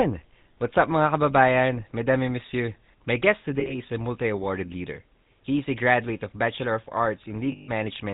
What's up mga kababayan, madam and monsieur. My guest today is a multi-awarded leader. He is a graduate of Bachelor of Arts in Legal Management